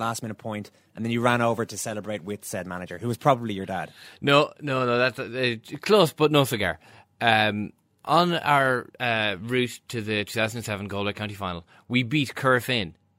last minute point, and then you ran over to celebrate with said manager, who was probably your dad. No, no, no. That's uh, close, but no cigar. Um, on our uh, route to the 2007 Galway County Final, we beat Corofin,